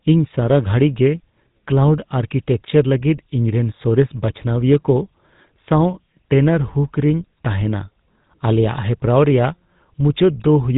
ᱤᱧ ᱥᱟᱨᱟ ᱜᱷᱟᱹᱲᱤ ᱜᱮ ᱠᱞᱟᱣᱩᱰ ᱟᱨᱠᱤᱴᱮᱠᱪᱟᱨ ᱞᱟᱹᱜᱤᱫ ᱤᱧᱨᱮᱱ ᱥᱚᱨᱮᱥ ᱵᱟᱪᱷᱱᱟᱣᱤᱭᱟᱹ ᱠᱚ ᱥᱟᱶ ᱴᱮᱱᱟᱨᱦᱩᱠ ᱨᱮᱧ ᱛᱟᱦᱮᱱᱟ ᱾ ᱟᱞᱮᱭᱟᱜ ᱦᱮᱯᱨᱟᱣ ᱨᱮᱭᱟᱜ ᱢᱩᱪᱟᱹᱫ ᱫᱚ ᱦᱩᱭᱩᱜ